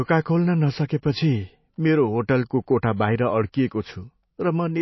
ढोका खोल्न नसकेपछि मेरो होटलको कोठा बाहिर अड्किएको छु र म